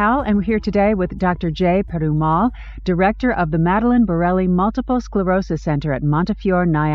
Howell, and we're here today with Dr. Jai Perumal, director of the Madlyn Borelli Multiple Sclerosis Center at Montefiore Nyack